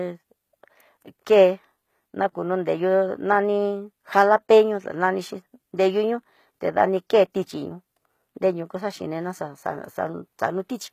ké nakudundeyó nani jalapeño nanixhi deñuño dani ke tichí deyu xachí neya xa'a xa xatichí.